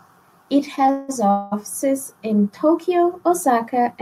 It has offices in Tokyo, Osaka,